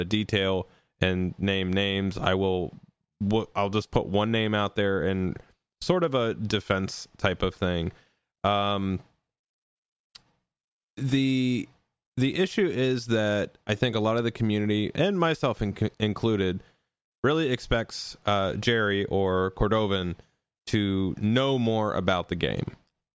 of detail and name names. I will what I'll just put one name out there and sort of a defense type of thing. Um, the the issue is that I think a lot of the community and myself in- included really expects uh, Jerry or Cordovan to know more about the game,